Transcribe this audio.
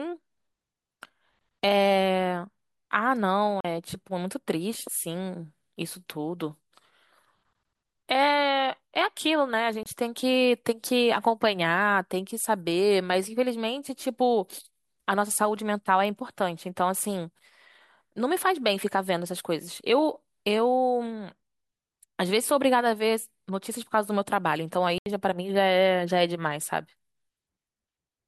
Ah, não, é tipo, é muito triste, sim, isso tudo. É, é aquilo, né? A gente tem que, tem que acompanhar, tem que saber, mas infelizmente, tipo, a nossa saúde mental é importante. Então, assim, não me faz bem ficar vendo essas coisas. Eu, eu, hum, às vezes sou obrigada a ver notícias por causa do meu trabalho. Então, aí já para mim já é, já é demais, sabe?